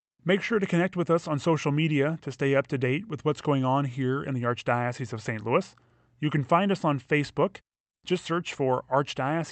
Make sure to connect with us on social media to stay up to date with what's going on here in the Archdiocese of St. Louis. You can find us on Facebook. Just search for Archdiocese